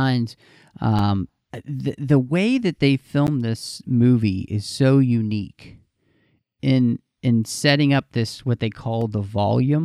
And um, the, the way that they film this movie is so unique in in setting up this what they call the volume,